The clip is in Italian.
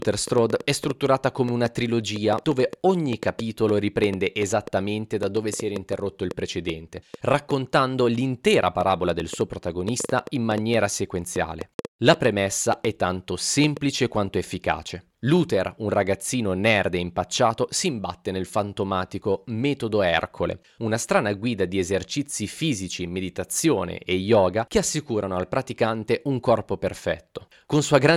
Luther Strode è strutturata come una trilogia dove ogni capitolo riprende esattamente da dove si era interrotto il precedente, raccontando l'intera parabola del suo protagonista in maniera sequenziale. La premessa è tanto semplice quanto efficace. Luther, un ragazzino nerd e impacciato, si imbatte nel fantomatico metodo Ercole, una strana guida di esercizi fisici, meditazione e yoga che assicurano al praticante un corpo perfetto. Con sua grande